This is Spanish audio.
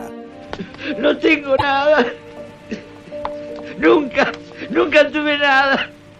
No tengo nada. Nunca, nunca tuve nada.